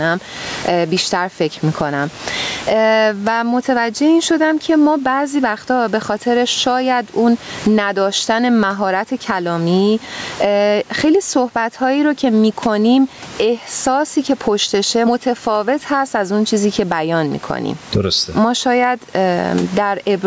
بیشتر فکر میکنم و متوجه این شدم که ما بعضی وقتا به خاطر شاید اون نداشتن مهارت کلامی خیلی صحبتهایی رو که میکنیم احساسی که پشتشه متفاوت هست از اون چیزی که بیان میکنیم درسته ما شاید در